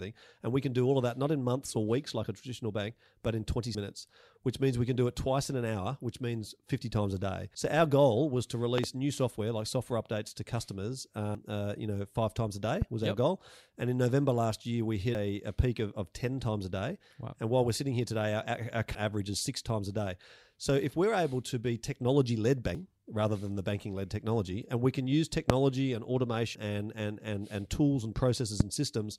everything. And we can do all of that not in months or weeks like a traditional bank, but in 26 minutes, which means we can do it twice in an hour, which means 50 times a day. So our goal was to release new software, like software updates to customers, um, uh, you know, five times a day was yep. our goal. And in November last year, we hit a, a peak of, of 10 times a day. Wow. And while we're sitting here today, our, our current average is six times a day. So if we're able to be technology led banking, rather than the banking led technology. And we can use technology and automation and, and, and, and tools and processes and systems